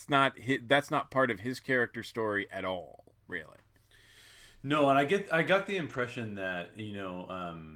not his, that's not part of his character story at all, really. No, and I get I got the impression that you know um,